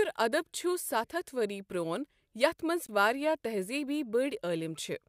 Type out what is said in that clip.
ادَب چھ ۷۰۰ ؤری پرون یَتھ مَنٛز واریاہ تہزیٖبی بٔڑ عٲلم چھ۔